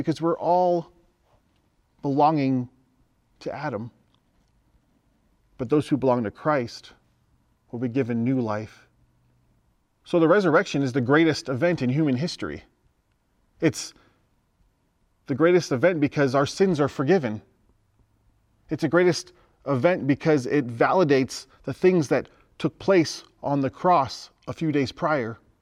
because we're all belonging to Adam. But those who belong to Christ will be given new life. So the resurrection is the greatest event in human history. It's the greatest event because our sins are forgiven. It's the greatest event because it validates the things that took place on the cross a few days prior.